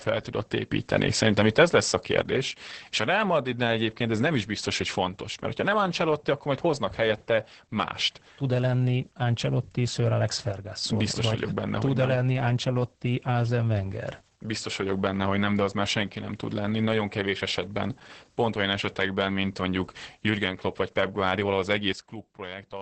fel tudott építeni. Szerintem itt ez lesz a kérdés, és a Real Madridnál egyébként ez nem is biztos, hogy fontos, mert ha nem Ancelotti, akkor majd hoznak helyette mást. Tud-e lenni Ancelotti Sir Alex Ferguson? Biztos Vagy vagyok benne, Tud-e lenni Ancelotti Azen Wenger? biztos vagyok benne, hogy nem, de az már senki nem tud lenni. Nagyon kevés esetben, pont olyan esetekben, mint mondjuk Jürgen Klopp vagy Pep Guardiola, az egész klubprojekt